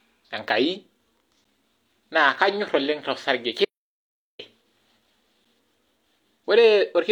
Enkai, naa kanyor oleng torsange ,ketii ore enkata